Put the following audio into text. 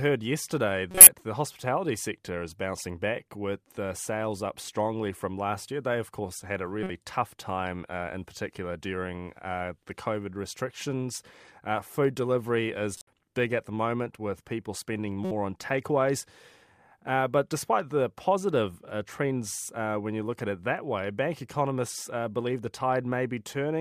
heard yesterday that the hospitality sector is bouncing back with uh, sales up strongly from last year. They, of course, had a really tough time, uh, in particular during uh, the COVID restrictions. Uh, food delivery is big at the moment with people spending more on takeaways. Uh, but despite the positive uh, trends uh, when you look at it that way, bank economists uh, believe the tide may be turning.